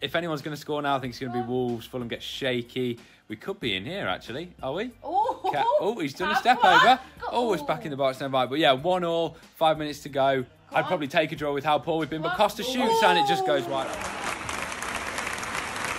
If anyone's going to score now, I think it's going to be Wolves. Fulham gets shaky. We could be in here, actually, are we? Oh, oh he's done a step over. Oh, it's back in the box now, right? But yeah, one all, five minutes to go. I'd probably take a draw with how poor we've been, but Costa shoots and it just goes wide.